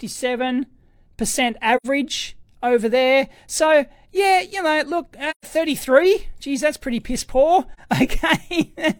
57% average over there. So yeah, you know, look, uh, 33. Geez, that's pretty piss poor. Okay